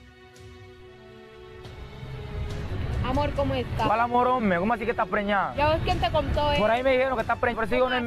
Amor, ¿cómo estás? ¿Cuál amor, hombre? ¿Cómo así que estás preñada? Ya ves quién te contó eso. Por ahí me dijeron que está preñada, pero ese hijo no es